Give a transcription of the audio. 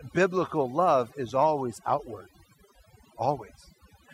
biblical love is always outward. Always.